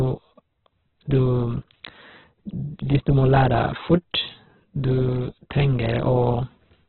du d Hvis du må lære fort, du trenger å